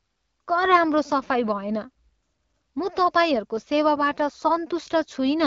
पटक्क राम्रो सफाइ भएन। म तपाईँहरूको सेवासँग सन्तुष्ट छुइनँ।